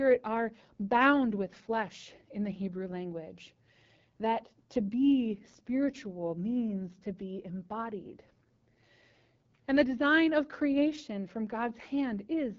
are bound with flesh in the Hebrew language. That to be spiritual means to be embodied. And the design of creation from God's hand is